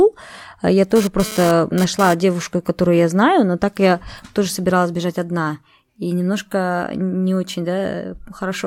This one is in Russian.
а, я тоже просто нашла девушку, которую я знаю, но так я тоже собиралась бежать одна. И немножко не очень, да, хорошо,